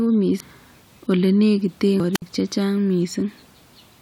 mising olenegiten ngoroik chechang mising